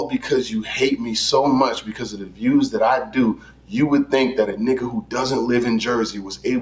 because you hate me so much because of the views that I do, you would think that a nigga who doesn't live in Jersey was able